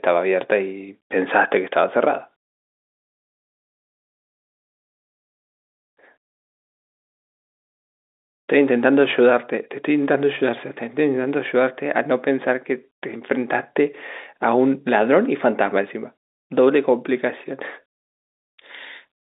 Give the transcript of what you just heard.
estaba abierta y pensaste que estaba cerrada. Estoy intentando ayudarte, te estoy intentando ayudar, Seba, te estoy intentando ayudarte a no pensar que te enfrentaste a un ladrón y fantasma encima. Doble complicación.